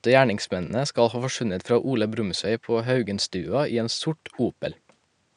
gjerningsmennene skal ha forsvunnet fra Ole Brumsvei på Haugenstua i en sort Opel.